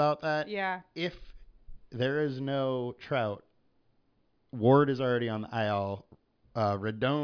about that. Yeah. If there is no Trout, Ward is already on the IL uh, Rendon